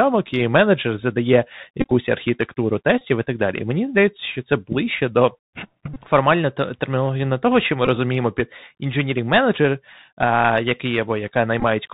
цьому QA менеджер задає якусь архітектуру тестів і так далі. І мені здається, що це ближче до формальної термінології на того, що ми розуміємо під інженірінг-менеджер, який або яка наймають